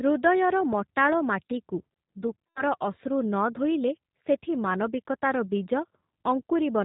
ହୃଦୟର ମଟାଳ ମାଟିକୁ ଦୁଃଖର ଅଶ୍ରୁ ନ ଧୋଇଲେ, ସେଠି ମାନବିକତାର ବୀଜ ଅଙ୍କୁରିବ